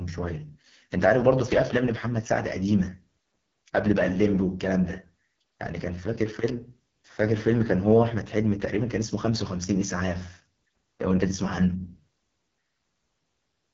شويه انت عارف برضو في افلام لمحمد سعد قديمه قبل بقى الليمبي والكلام ده يعني كان فاكر فيلم فاكر فيلم كان هو احمد حلمي تقريبا كان اسمه 55 اسعاف لو انت تسمع عنه